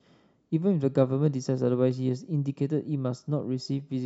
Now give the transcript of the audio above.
even if the government decides otherwise he is indicated it must not receive